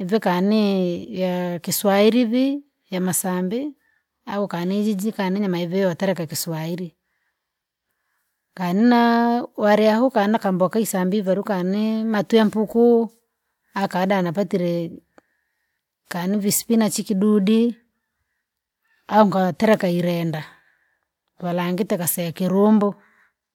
ivikane ya kiswairi ivii yamasambi, au kanijiji kaninyama ivio utereka kiswahili, kana ware ahuka kana kamboka isambi ivarukane, matwempuku. Akadana apatire, kani ivispinachi ikidudi, au ngatereka irenda, golangite kasekerumbu,